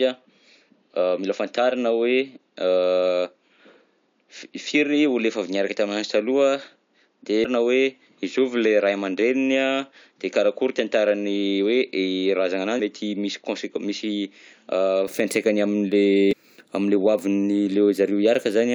an, a mila fantarina hoe a f- firy olona efa avy niaraka taminanjy taloha, de hoe i zovy le ray aman-dreniny an de karakory tantaran'ny hoe i razanananjy mety misy conseque- misy fiantraikany am'le am'le ho avin'ny le zareo hiaraka zany